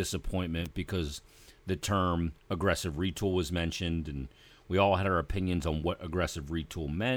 disappointment because the term aggressive retool was mentioned and we all had our opinions on what aggressive retool meant